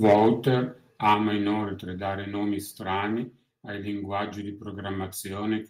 Wouter ama inoltre dare nomi strani ai linguaggi di programmazione che